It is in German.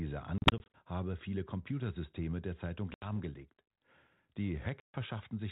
Dieser Angriff habe viele Computersysteme der Zeitung lahmgelegt. Die Hacker verschafften sich